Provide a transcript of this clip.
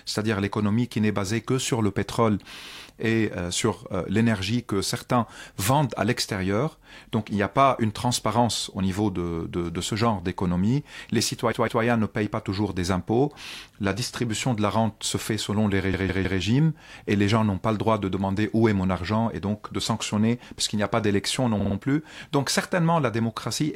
c'est-à-dire l'économie qui n'est basée que sur le pétrole et sur l'énergie que certains vendent à l'extérieur. Donc il n'y a pas une transparence au niveau de, ce genre d'économie. Les citoyens ne payent pas toujours des impôts. La distribution de la rente se fait selon les régimes et les gens n'ont pas le droit de demander où est mon argent et donc de sanctionner puisqu'il n'y a pas d'élection non plus. Donc certainement la démocratie